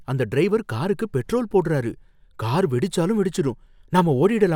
அந்த டிரைவர் காருக்கு பெட்ரோல் போடுறாரு. கார் வெடிச்சாலும் வெடிச்சிடும். நாம ஓடிடலாமா?